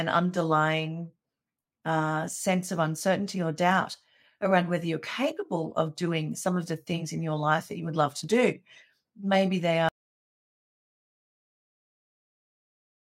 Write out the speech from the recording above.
an underlying uh, sense of uncertainty or doubt around whether you're capable of doing some of the things in your life that you would love to do. Maybe they are something